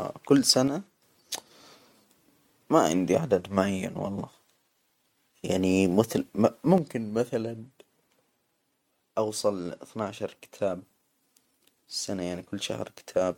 كل سنة. ما عندي عدد معين والله. يعني مثلا ممكن مثلا، أوصل لإثنى عشر كتاب فى السنة، يعني كل شهر كتاب.